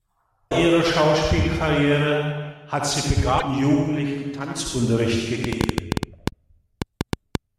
ihrer Schauspielkarriere hat sie begabten Jugendlichen Tanzunterricht gegeben.